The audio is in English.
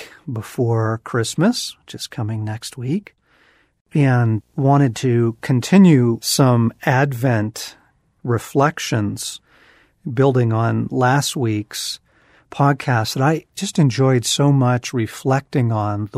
before Christmas, which is coming next week, and wanted to continue some Advent reflections building on last week's podcast that I just enjoyed so much reflecting on the